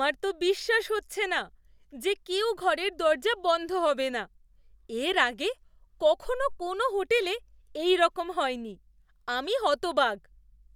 আমার তো বিশ্বাস হচ্ছে না যে কেউ ঘরের দরজা বন্ধ হবে না! এর আগে কখনো কোনো হোটেলে এইরকম হয়নি। আমি হতবাক!